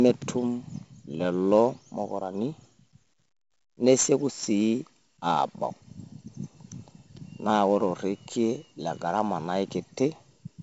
nemetum lelo mukurani neseieku siii aabau naa ore orekie le garama naa eikiti